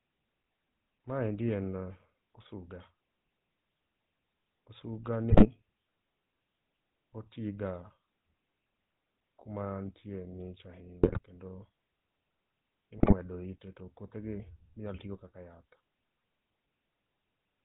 Maendi en osuga, osuga ni otii ga kuma nitie ngich ahinya kendo ingwedo ite to kothe gi inyal ti go kaka yath